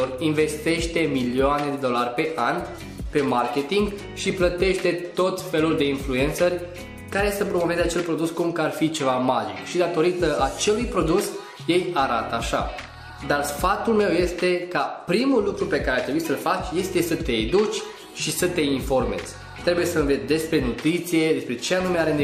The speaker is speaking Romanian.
investește milioane de dolari pe an pe marketing și plătește tot felul de influențări care să promoveze acel produs cum că ar fi ceva magic și datorită acelui produs ei arată așa. Dar sfatul meu este ca primul lucru pe care trebuie să-l faci este să te educi și să te informezi. Trebuie să înveți despre nutriție, despre ce anume are